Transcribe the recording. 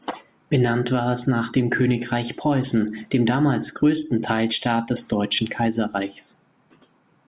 Benannt war es nach dem Königreich Preußen, dem damals größten Teilstaat des deutschen Kaiserreichs.